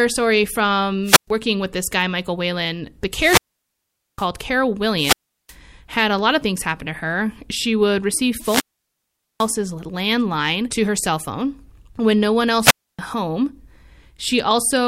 story from working with this guy, Michael Whalen, the called Carol Williams, had a lot of things happen to her. She would receive house's landline to her cell phone when no one else the home. She also